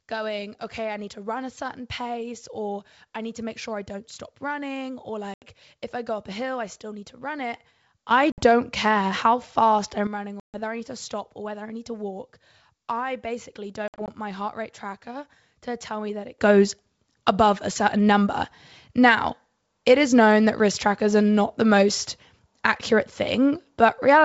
going, okay, I need to run a certain pace, or I need to make sure I don't stop running, or like if I go up a hill, I still need to run it. I don't care how fast I'm running, or whether I need to stop, or whether I need to walk. I basically don't want my heart rate tracker to tell me that it goes above a certain number. Now, it is known that wrist trackers are not the most accurate thing, but reality